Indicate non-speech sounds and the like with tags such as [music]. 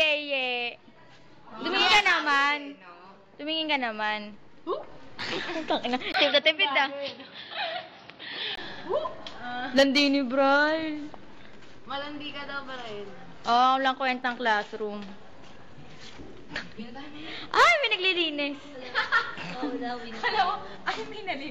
ye. Tumingin ka naman. Tumingin ka naman. Tipta, tipta. Landi ni Brian. Malandi ka daw, Brian. Oo, oh, walang kwentang classroom. Ay, may naglilinis. Hello. [laughs] daw, Kala ko, ay, may naliligo.